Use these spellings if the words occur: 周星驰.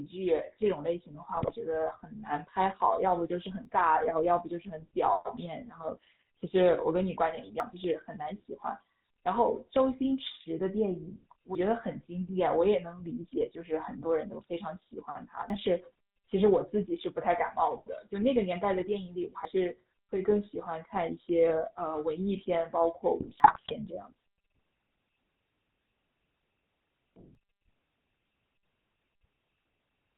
剧这种类型的话，我觉得很难拍好，要不就是很尬，然后要不就是很表面，然后其实我跟你观点一样，就是很难喜欢。然后周星驰的电影，我觉得很经典，我也能理解，就是很多人都非常喜欢他。但是其实我自己是不太感冒的，就那个年代的电影里，我还是会更喜欢看一些呃文艺片，包括武侠片这样子。